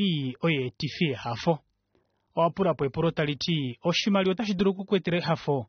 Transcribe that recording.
oili oyeetifi yehafo. Owapulapo epulo taliti osimaliwa ota shidulu oku kweetela ehafo?